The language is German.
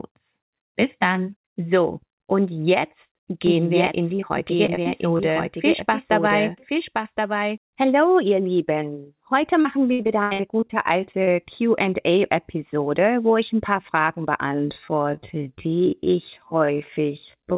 Notes. Bis dann. So, und jetzt gehen wir in die heutige Episode. Viel Spaß dabei. Hallo ihr Lieben. Heute machen wir wieder eine gute alte QA-Episode, wo ich ein paar Fragen beantworte, die ich häufig